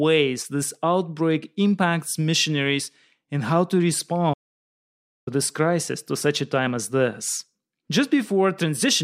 ways this outbreak impacts missionaries and how to respond to this crisis, to such a time as this. Just before transitioning